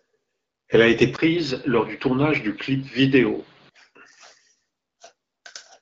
Elle a été prise lors du tournage du clip vidéo.